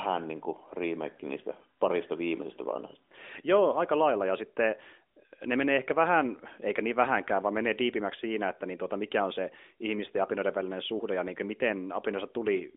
vähän niin kuin remake niistä parista viimeisestä vanhasta. Joo, aika lailla. Ja sitten ne menee ehkä vähän, eikä niin vähänkään, vaan menee diipimmäksi siinä, että niin tuota, mikä on se ihmisten ja apinoiden välinen suhde ja niin kuin miten apinoissa tuli